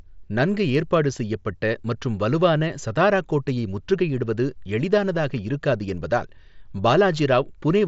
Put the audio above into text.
நன்கு ஏற்பாடு செய்யப்பட்ட மற்றும் வலுவான சதாரா கோட்டையை முற்றுகையிடுவது எளிதானதாக இருக்காது என்பதால், பாலாஜி ராவ் புனேவுக்கு